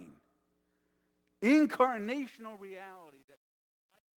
incarnational reality that Christ